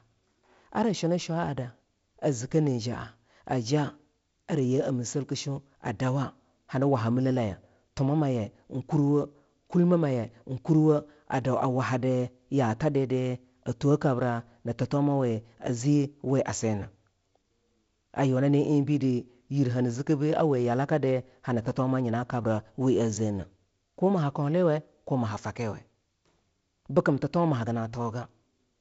ara shunishaeada a zike ni jaa ara ja araye amaselki shau a dawah hani waha mile aye tumamaye eing kurwo kulmamaye eing kurwo a dau a wahada yatadidi ara thoh kabra nii ihitomawi a zii we senna a Yunani eing bed yir hanzikibu we halawadi hani thi tomayi na kabra we ha zeneh ko mii ha kauliwe ko mii ha fakiweh bikim thitoma hagi na thauga.